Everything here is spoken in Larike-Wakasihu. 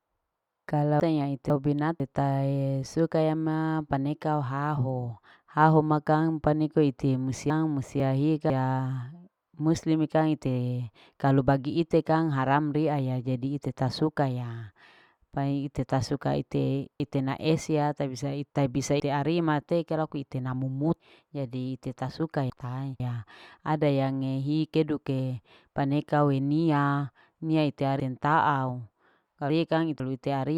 Kalau binatang ya iteee tae suka ya ma paneka ao hohao, haho ma kang paniko ite musia hie kang. musiaa muslim ni kang ite kalu bagi ite kang haram ria ya jadi ite ta suka ya pai ite tasuka ite tabisa naesia tabisa ite arima te kang loko ite namumutai jadi ite tasuka ya ada yang hikeduke paneka wenia nia ite arekang ite itaa au ite aria